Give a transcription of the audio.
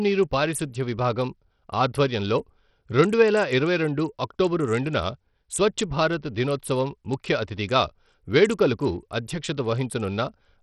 పారిశుధ్య విభాగం ఆధ్వర్యంలో రెండువేల ఇరవైరెండు అక్టోబరు రెండున స్వచ్ఛభారత్ దినోత్సవం ముఖ్యఅతిథిగా వేడుకలకు అధ్యక్షత వహించనున్న